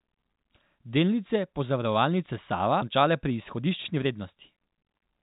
Delnice Pozavarovalnice Sava končale pri izhodiščni vrednosti.